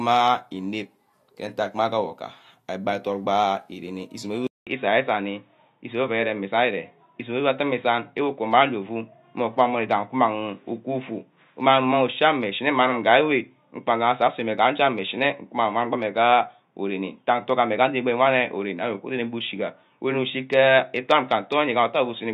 înem ntack mme adack uka ama asot gbe îrene usune nne ísení usune oven wor ídemme ísení atte je usan uku uma who pu umang owí danni ufi umang meh ushíamî̂n gawe nge asa-sor ugu wan bag ame urene ame uku rener ushíba ureni ushi bag ke í́toí́ am bah ke reín